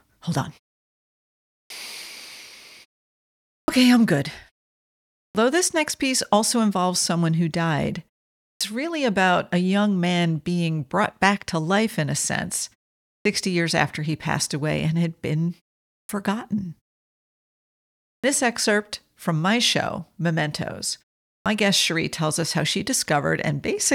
Hold on. Okay, I'm good. Although this next piece also involves someone who died, it's really about a young man being brought back to life in a sense, 60 years after he passed away and had been forgotten. this excerpt, from my show, Mementos, my guest Cherie tells us how she discovered and basically